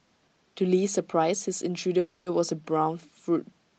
to Li's surprise his intruder was A brown fruit